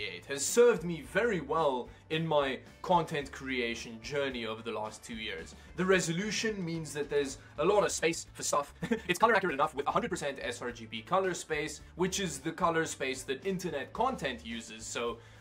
has served me very well in my content creation journey over the last two years. The resolution means that there's a lot of space for stuff. it's color accurate enough with 100% sRGB color space, which is the color space that internet content uses, so